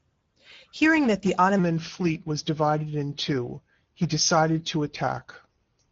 Hearing that the Ottoman fleet was divided in two, he decided to attack.